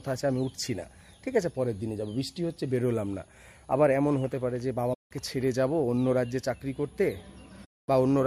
কথা আছে আমি উঠছি না ঠিক আছে পরের দিনে যাব বৃষ্টি হচ্ছে বেরোলাম না আবার এমন হতে পারে যে বাবা মাকে ছেড়ে যাব অন্য রাজ্যে চাকরি করতে বা অন্য